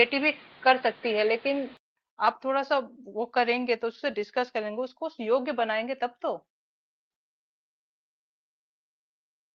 बेटी भी कर सकती है लेकिन आप थोड़ा सा वो करेंगे तो उससे डिस्कस करेंगे उसको योग्य बनाएंगे तब तो